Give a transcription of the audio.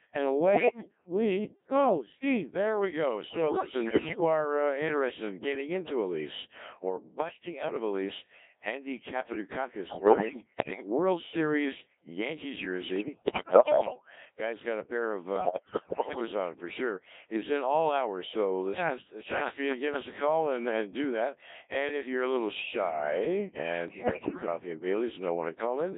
and away we go, Steve. There we go. So, listen, if you are uh, interested in getting into a lease or busting out of a lease, Andy Kapadukakis wearing a World Series Yankee jersey Oh, guy's got a pair of uh, mufflers on him for sure. Is in all hours, so listen, it's a chance for you to give us a call and, and do that. And if you're a little shy and you've had your coffee and Bailey's and don't want to call in,